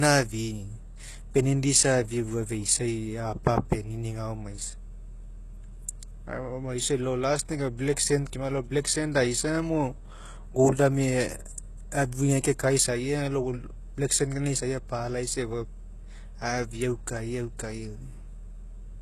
afi'i panning dish afia efua feisai apa apenini ga'aaomaisa ga'aomaisa elao last black sand keoma alao black sand ais agamo gold ameafui gae keka aisai aga gae lo black sand aisa apa'alaisa efua afi'i aukai aukai.